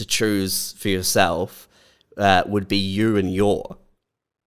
choose for yourself uh, would be you and your.